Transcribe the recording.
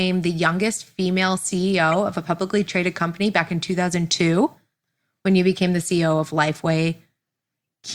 the youngest female CEO of a publicly traded company back in 2002 when you became the CEO of Lifeway